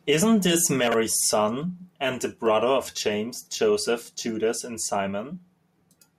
Isn't this Mary's son and the brother of James, Joseph, Judas and Simon?